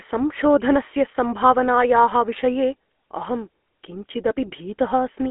विपण्यसंशोधनस्य सम्भावनायाः विषये अहं किञ्चिदपि भीतः अस्मि।